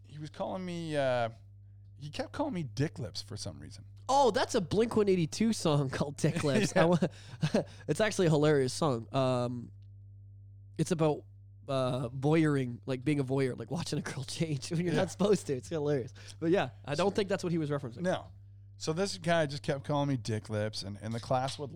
he was calling me. Uh, he kept calling me dick lips for some reason. Oh, that's a Blink One Eighty Two song called Dick Lips. yeah. it's actually a hilarious song. Um, it's about uh, voyeuring, like being a voyeur, like watching a girl change when you're yeah. not supposed to. It's hilarious. But yeah, I don't sure. think that's what he was referencing. No. So this guy just kept calling me dick lips, and, and the class would